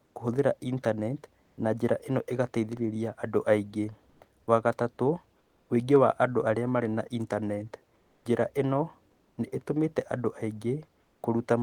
kũhũthĩra intaneti na njĩra ĩno ĩgateithĩrĩria andũ aingĩ. Wagatatũ, wĩingĩ wa andũ arĩa marĩ na intaneti, njĩra ĩno nĩ ĩtũmĩte andũ aingĩ kũrũta